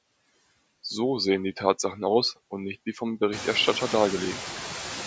So sehen die Tatsachen aus, und nicht wie vom Berichterstatter dargelegt.